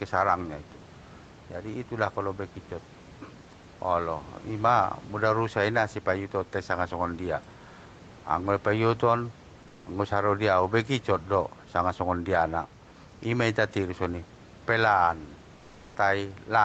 ke sarangnya itu. Jadi itulah anggo bekicot, olo ima muda rusai inda sipaiuton tai sanga songondia, anggo paiuton anggo saro diau bekicot do sanga songondiana, ima ita tiru songoni, pelan! Tai